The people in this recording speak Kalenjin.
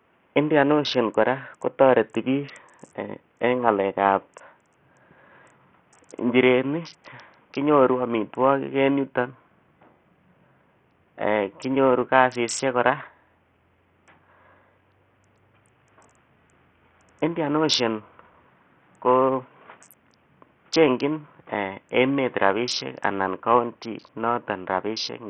Indian Ocean kora ko toreti biik en ngalekab injirenik. Kinyoru amitwogik en yuto, kinyoru kasisiek kora. Indian Ocean ko chengjin emet rapisiek anan counry inoto rapisiek